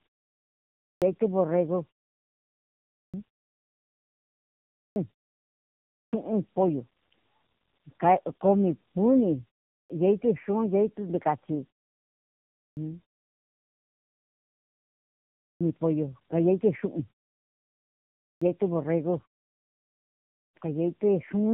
kayeitü borrego jun xu'un pollo come kuni yeitü xun yeitü ntukatyi ujun come pollo kayeitü xu'un kayeitü borregu kayeitü xun